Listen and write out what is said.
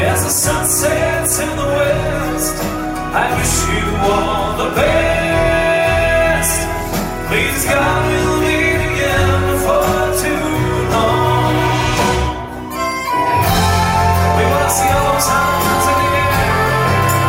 As the sun sets in the west, I wish you all the best.